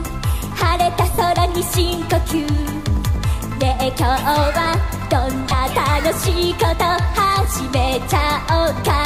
え今日はどんな楽しいこと始めちゃおうか